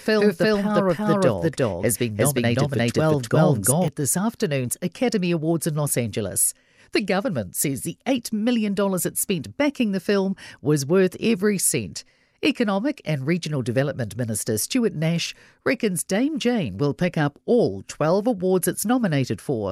Her film The Power of the Dog has been nominated for 12 gongs at this afternoon's Academy Awards in Los Angeles. The government says the $8 million it spent backing the film was worth every cent. Economic and Regional Development Minister Stuart Nash reckons Dame Jane will pick up all 12 awards it's nominated for.